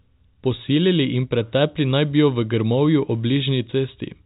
Posilili in pretepli naj bi jo v grmovju ob bližnji cesti.